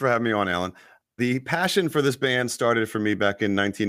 for having me on, Alan. The passion for this band started for me back in